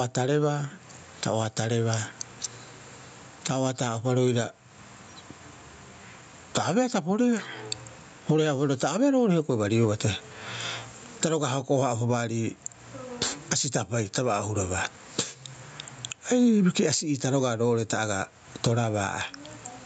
oatarebaa, ta oatarebaa, ta oata- haa'upa roira, ta abeea ta poreea. Porehaa'uopa ta abeea hioko'i roo'ore Bariobate. Ta roga'a hoko- haa'upa baarii Asitapai ta ba'oohuraba, aii biki'asi'ita rog'a roo'ore ta aga torabaa a.